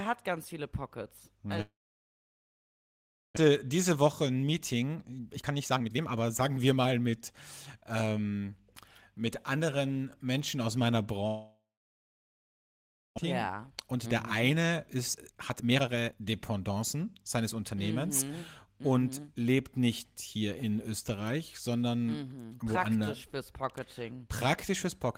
hat ganz viele Pockets. Also. hatte diese Woche ein Meeting, ich kann nicht sagen mit wem, aber sagen wir mal mit ähm, mit anderen Menschen aus meiner Branche Meeting. Ja. Und mhm. der eine ist, hat mehrere Dependancen seines Unternehmens. Mhm und mhm. lebt nicht hier in Österreich, sondern mhm. woanders. Praktisch fürs Pocketing. Praktisch fürs